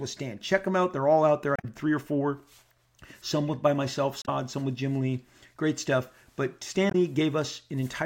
with Stan. Check them out, they're all out there. did three or four, some with by myself, some Todd, some with Jim Lee. Great stuff. But Stan Lee gave us an entire